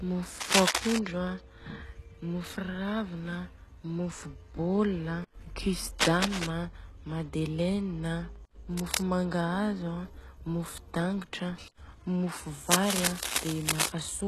Mofo akondro an, mofo ravina an, mofo bôl an, kisdame an, madeleine an, mofo mangahazo an, mofo dangitra an, mofo vary an, de makasôka.